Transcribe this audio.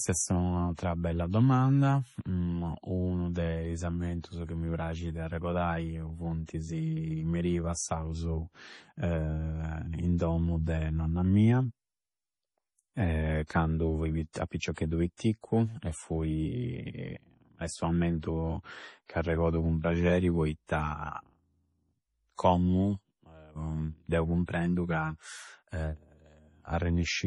esti u'attra bella domanda! Unu de is'ammentusu chi mi prascidi arregodai funtisi i meri passausu in dommu de nonna mia. Candu fui a piccioccheddu pitticcu e fui esti unu ammentu ca arregodu cun prasceri poitta commu deu cumprendu ca arrennesciu